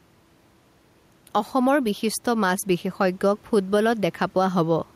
অসমৰ বিশিষ্ট মাছ বিশেষজ্ঞক ফুটবলত দেখা পোৱা হব